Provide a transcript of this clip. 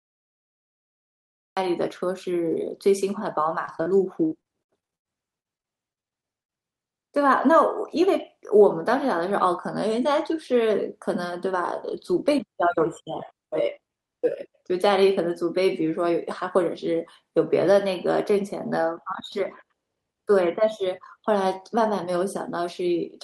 里的车是最新款宝马和路虎，对吧？那我因为我们当时想的是，哦，可能人家就是可能对吧，祖辈比较有钱，对对，就家里可能祖辈，比如说有还或者是有别的那个挣钱的方式，对，但是后来万万没有想到是